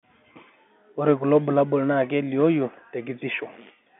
ore kulo bulabol naa kelioyu tekitisho.